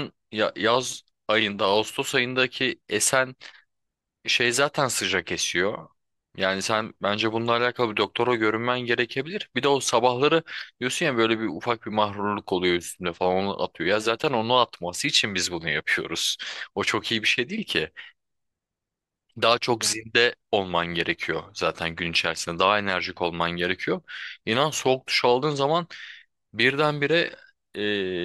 ya- yaz ayında Ağustos ayındaki esen şey zaten sıcak esiyor. Yani sen bence bununla alakalı bir doktora görünmen gerekebilir. Bir de o sabahları diyorsun ya böyle bir ufak bir mahrurluk oluyor üstünde falan onu atıyor. Ya zaten onu atması için biz bunu yapıyoruz. O çok iyi bir şey değil ki. Daha çok Yani zinde olman gerekiyor zaten gün içerisinde. Daha enerjik olman gerekiyor. İnan soğuk duş aldığın zaman birdenbire eee